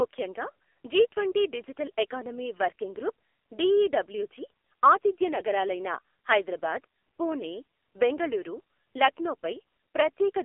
ముఖ్యంగా, G twenty digital economy working group DEWG ఆతిథ్య నగరాలైన హైదరాబాద్, పుణె, బెంగళూరు, లక్నోపై ప్రత్యేక